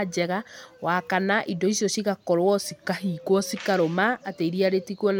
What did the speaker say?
njega. Wa kana, indo icio cigakorwo, cikahingwo, cikarũma atĩ iria rĩtikũona